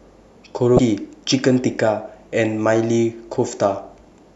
Korokke Chicken Tikka and Maili Kofta